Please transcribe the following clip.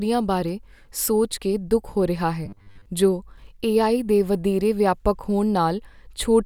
ਬਾਰੇ ਸੋਚ ਕੇ ਦੁੱਖ ਹੋ ਰਿਹਾ ਹੈ ਜੋ ਏ.ਆਈ. ਦੇ ਵਧੇਰੇ ਵਿਆਪਕ ਹੋਣ ਨਾਲ ਛੋਟ